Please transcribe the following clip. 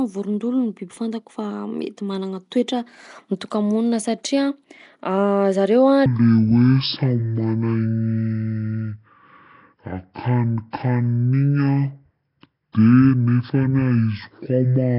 vorondolo no biby fantako fa mety magnagna toetra mitoka-monina satria zareo a le hoe samy magnagny akanikaniny igny a de nefany a izy koa ma